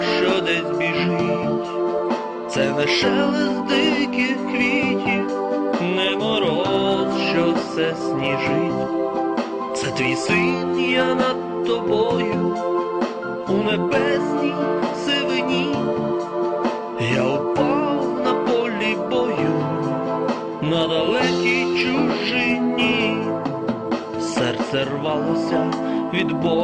десь біжить, це не шелест диких квітів, не мороз, що все сніжить, це твій син, я над тобою, у небесній сивині, я упав на полі бою, на далекій чужині, серце рвалося від болю.